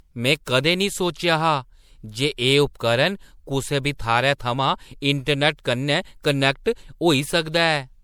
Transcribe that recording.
में कदें नेईं सोचेआ हा जे एह् उपकरण कुसै बी थाह्‌रै थमां इंटरनैट्ट कन्नै कनैक्ट होई सकदा ऐ।